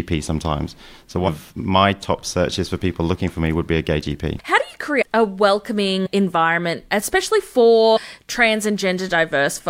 GP sometimes. So one of my top searches for people looking for me would be a gay GP. How do you create a welcoming environment, especially for trans and gender diverse